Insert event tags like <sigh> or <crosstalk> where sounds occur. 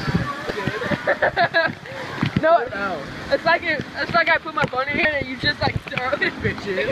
<laughs> no, it's like it, it's like I put my phone in here and you just like throw it. Bitches.